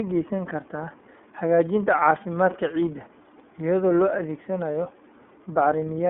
geysan kartaa hagaajinta caafimaadka ciidda iyadoo la adeegsanayo bacrimiyeyaasha.